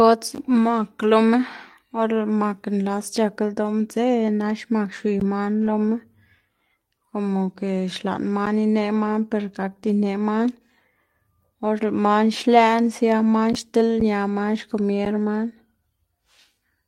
xkodz mak loma, or lëꞌ mak nlas c̲h̲ak ldoꞌna dzeꞌ nax mak xwiy man loma, komo ke xlaꞌn man ineꞌ man loma ber gakda ineꞌ man, or lëꞌ man xlëꞌna sia man dilña man xkomier man.